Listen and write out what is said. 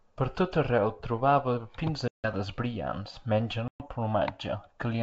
Per tot arreu trobava pinzellades brillants menys en el plomatge que li